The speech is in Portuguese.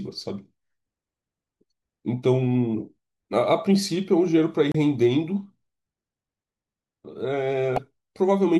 sabe? Então, a, a princípio é um dinheiro para ir rendendo. é, provavelmente